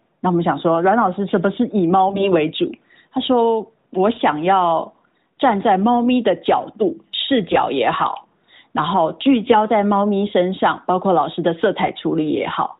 那我们想说，阮老师什么是以猫咪为主？他说我想要站在猫咪的角度、视角也好，然后聚焦在猫咪身上，包括老师的色彩处理也好。